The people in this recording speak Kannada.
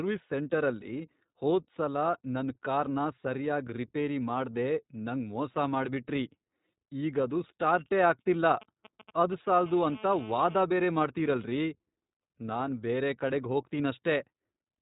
ಸರ್ವಿಸ್ ಸೆಂಟರಲ್ಲಿ ಹೋದ್ಸಲ ನನ್ ಕಾರ್ನ ಸರ್ಯಾಗ್ ರಿಪೇರಿ ಮಾಡ್ದೇ ನಂಗ್ ಮೋಸ ಮಾಡ್ಬಿಟ್ರಿ. ಈಗ್ ಇದು ಸ್ಟಾರ್ಟೇ ಆಗ್ತಿಲ್ಲ, ಅದ್ಸಾಲ್ದು ಅಂತ ವಾದ ಬೇರೆ ಮಾಡ್ತೀರಲ್ರಿ! ನಾನ್ ಬೇರೆ ಕಡೆಗ್ ಹೋಗ್ತೀನಷ್ಟೇ,